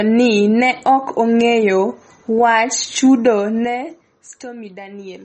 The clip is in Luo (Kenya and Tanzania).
ni ne ok ong'eyo wach chudo ne Stormy Daniels'